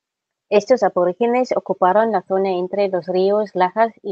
Estos aborígenes ocuparon la zona entre los ríos Lajas y